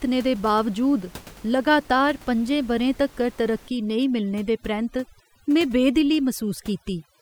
जित्तने दे बावजूद लगातार पं'जें ब'रें तक्कर तरक्की नेईं मिलने दे परैंत्त में बेदिली मसूस कीती।